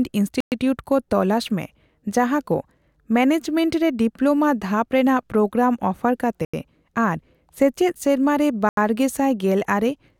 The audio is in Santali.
ᱤᱱᱥᱴᱤᱴᱤᱭᱩᱴ ᱠᱚ ᱛᱚᱞᱟᱥ ᱢᱮ ᱡᱟᱦᱟᱠᱚ ᱢᱮᱱᱮᱡᱢᱮᱱᱴ ᱨᱮ ᱰᱤᱯᱞᱳᱢᱟ ᱫᱷᱟᱯ ᱨᱮᱱᱟᱜ ᱯᱨᱳᱜᱨᱟᱢ ᱚᱯᱷᱟᱨ ᱠᱟᱛᱮ ᱟᱨ ᱥᱮᱪᱮᱫ ᱥᱮᱨᱢᱟᱨᱮ ᱵᱟᱨᱜᱮᱥᱟᱭ ᱜᱮᱞ ᱟᱨᱮ